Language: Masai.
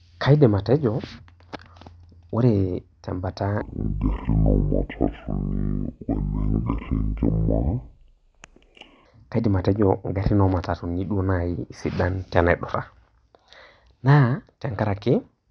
kaidim atejo, ore tembata ngarrin oo matatunini onengarri enkima, kaidim atejo ngarrin oomatatuni duo naaji sidan tenaidurra, naa tenkaraki